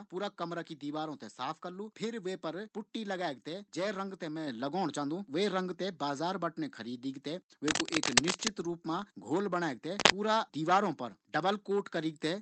पूरा कमरा की दीवारों थें साफ करलू। फिर वै पर पुट्टी लगैक थें जै रंग थें मैं लगोण चांदु वै रंग थें लैक विकू एक निश्चित घोल बणेक थें पूरा कमरा पर डबल कोट करीक थें